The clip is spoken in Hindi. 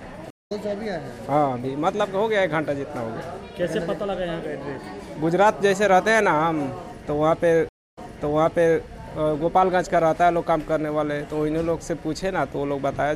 हाँ अभी मतलब हो गया एक घंटा जितना हो गया कैसे पता लगा यहाँ का एड्रेस गुजरात जैसे रहते हैं ना हम तो वहाँ पे गोपालगंज का रहता है लोग काम करने वाले तो इन्हीं लोग से पूछे ना तो वो लोग बताया